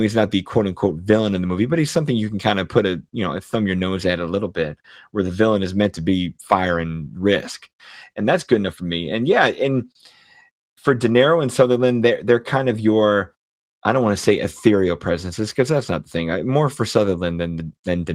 he's not the quote unquote villain in the movie, but he's something you can kind of put a, you know, a thumb your nose at a little bit where the villain is meant to be fire and risk. And that's good enough for me. And yeah, and for De Niro and Sutherland, they're, they're kind of your, I don't want to say ethereal presences because that's not the thing. I, more for Sutherland than, than De